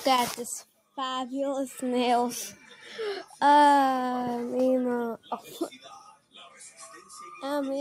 at this fabulous nails. Uh, Nemo. Oh. I'm